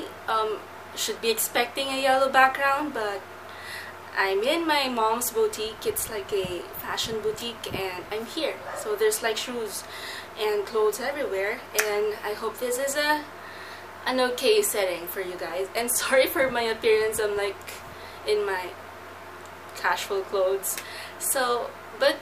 um, should be expecting a yellow background but I'm in my mom's boutique. It's like a fashion boutique, and I'm here. So there's like shoes and clothes everywhere, and I hope this is a an okay setting for you guys. And sorry for my appearance. I'm like in my casual clothes. So, but